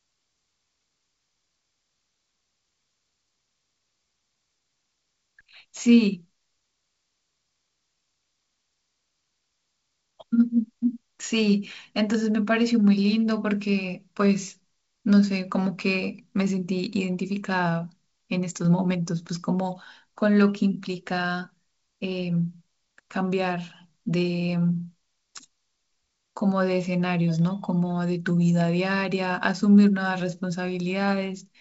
Sí. Sí, entonces me pareció muy lindo porque, pues, no sé, como que me sentí identificada en estos momentos, pues como con lo que implica eh, cambiar de como de escenarios, ¿no? Como de tu vida diaria, asumir nuevas responsabilidades.